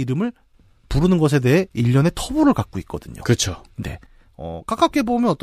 이름을 부르는 것에 대해 일련의 터부를 갖고 있거든요. 그렇죠. 네. 어, 가깝게 보면